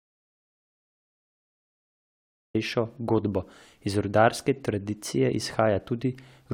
najstarejšo godbo, iz rudarske tradicije izhaja tudi